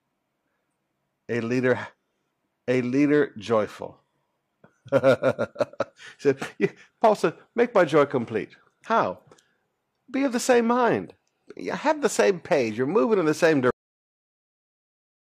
a leader a leader joyful he said, yeah, Paul said, Make my joy complete. How? Be of the same mind. Have the same page. You're moving in the same